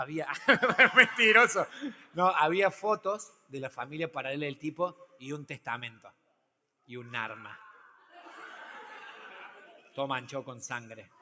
había. mentiroso. No, había fotos de la familia paralela del tipo y un testamento y un arma. Todo manchó con sangre.